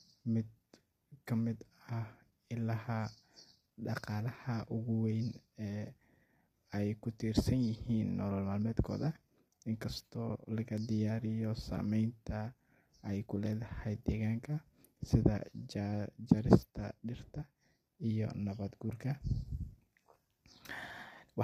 mid ka mid ah ilaha dhaqaalaha ugu weyn ee ay ku tiirsan yihiin nolol maalmeedkooda, inkastoo laga dayrinayo saameynta ay ku leedahay deegaanka sida jarista dhirta iyo nabaad guurka.